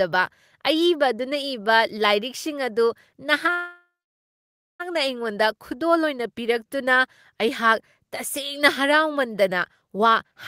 ꯑꯏꯕ ꯑꯗꯨꯅ ꯏꯕ ꯂꯥꯏꯔꯤꯛꯁꯤꯡ ꯑꯗꯨ ꯅꯍꯥꯛꯅ ꯑꯩꯉꯣꯟꯗ ꯈꯨꯗꯣꯜ ꯑꯣꯏꯅ ꯄꯤꯔꯛꯇꯨꯅ ꯑꯩꯍꯥꯛ ꯇꯁꯦꯡꯅ ꯍꯔꯥꯎꯃꯟꯗꯅ ꯋꯥ